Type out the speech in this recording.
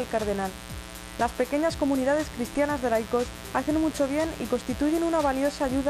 el cardenal. Las pequeñas comunidades cristianas de laicos hacen mucho bien y constituyen una valiosa ayuda